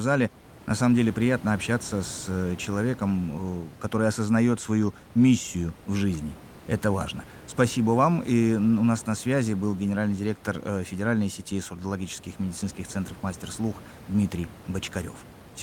сказали. На самом деле приятно общаться с человеком, который осознает свою миссию в жизни. Это важно. Спасибо вам. И у нас на связи был генеральный директор Федеральной сети сурдологических медицинских центров «Мастер слух» Дмитрий Бочкарев.